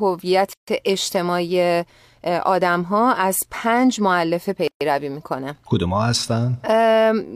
هویت اجتماعی آدم ها از پنج معلفه پیروی میکنه کدوم هستن؟